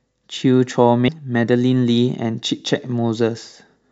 Chew Chor Meng Madeleine Lee and Catchick Moses